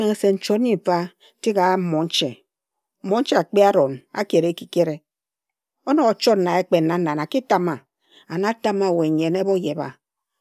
omenghe se nchot nyi fa tig ayam monche. Monche akpi aron, a kera-ekikere, onog ochot na ye kpe nan nan, a ki tamma. And a tam ma we nyen, emoyebha.